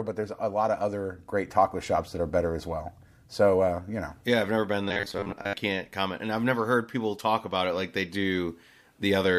but there's a lot of other great taco shops that are better as well. So uh, you know. Yeah, I've never been there, so I'm, I can not comment, and I've never heard people talk about it like they do the other